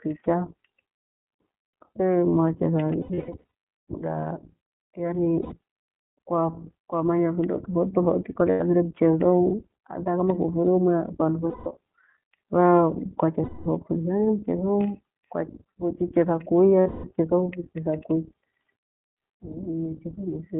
kicha, kole mwachetha haghire muga yani kwa- kwamanya vindo tofautitofauti kole haghile mchehou hata kama kughire umwi vanu vengi bhakwachetha naho haghire mchethou, tochichetha kui haghire u tuchichetha kui.